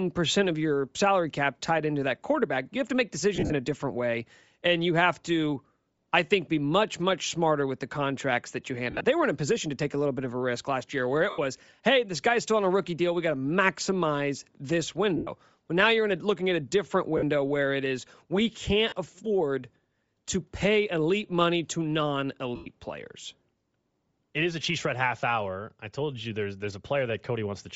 18% of your salary cap tied into that quarterback, you have to make decisions in a different way. And you have to, I think, be much, much smarter with the contracts that you hand out. They were in a position to take a little bit of a risk last year where it was, hey, this guy's still on a rookie deal. We got to maximize this window now you're a, looking at a different window where it is we can't afford to pay elite money to non-elite players. It is a Chiefs red half hour. I told you there's there's a player that Cody wants the